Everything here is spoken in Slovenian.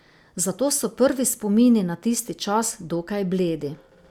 Zato so prvi spomini na tisti čas dokaj bledi.